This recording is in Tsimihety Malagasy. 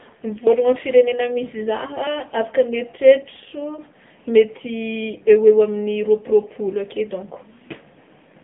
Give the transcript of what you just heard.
Vôrono am'firenena misy za a araka ny eritreritro mety eo ho eo amin'ny roaporoapolo ake dônko.